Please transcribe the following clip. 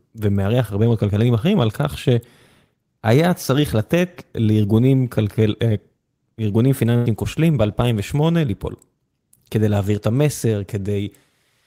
ומארח הרבה מאוד כלכלנים אחרים על כך שהיה צריך לתת לארגונים כלכל... אה, ארגונים פיננסיים כושלים ב-2008 ליפול. כדי להעביר את המסר, כדי